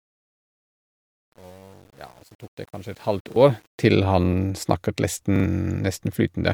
Og, ja, og så tok det kanskje et halvt år til han snakket lesten nesten flytende.